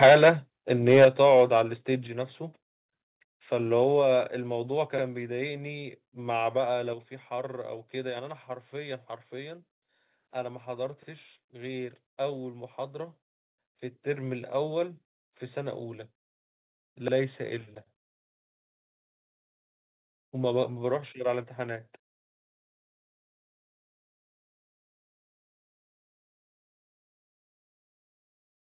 الحالة ان هي تقعد على الستيج نفسه فاللي هو الموضوع كان بيضايقني مع بقى لو في حر او كده يعني انا حرفيا حرفيا انا ما حضرتش غير اول محاضرة في الترم الاول في سنة اولى ليس الا وما ب- ما بروحش غير على الامتحانات